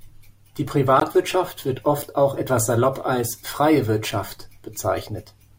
Die Privatwirtschaft wird oft auch etwas salopp als „freie Wirtschaft“ bezeichnet.